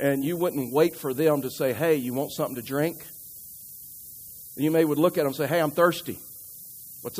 and you wouldn't wait for them to say, Hey, you want something to drink? You may would look at them and say, Hey, I'm thirsty. What's